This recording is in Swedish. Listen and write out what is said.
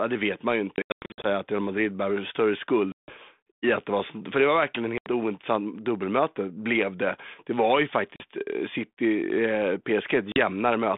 ja, det vet man ju inte. Jag skulle säga att Real Madrid bär större skuld i att det var, för det var verkligen en helt ointressant dubbelmöte blev det. Det var ju faktiskt eh, City-PSG eh, ett jämnare